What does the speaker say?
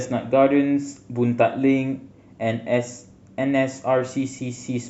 Chestnut Gardens Boon Tat Link and S N S R C C Sea